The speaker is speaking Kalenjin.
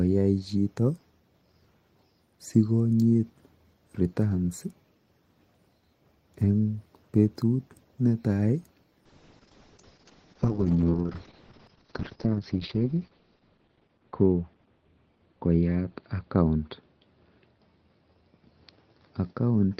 koyai chito si konyit returns eng' petut ne tai ak konyor kartasishek ko koyat (c)account. Account